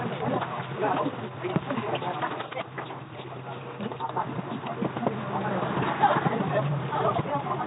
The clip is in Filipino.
Thank you.